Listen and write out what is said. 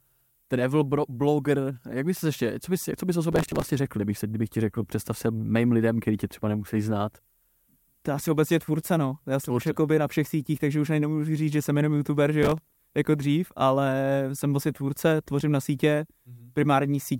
travel bro- blogger. Jak bys ještě, co bys, co bys o sobě ještě vlastně řekl, kdybych, se, kdybych ti řekl, představ se mým lidem, který tě třeba nemusí znát. To asi obecně tvůrce, no. Já jsem Tvůrce. už jakoby na všech sítích, takže už ani nemůžu říct, že jsem jenom youtuber, že jo? Jako dřív, ale jsem vlastně tvůrce, tvořím na sítě. Mhm. Primární sítě